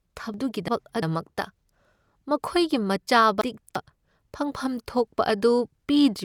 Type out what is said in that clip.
ꯊꯕꯛ ꯑꯗꯨꯒꯤꯗꯃꯛꯇ ꯃꯈꯣꯏꯒꯤ ꯃꯇꯤꯛ ꯆꯥꯕ ꯐꯪꯐꯝ ꯊꯣꯛꯄ ꯑꯗꯨ ꯄꯤꯗ꯭ꯔꯤꯕꯁꯤ